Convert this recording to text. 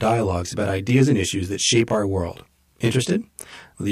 dialogues about ideas and issues that shape our world. Interested? Well, the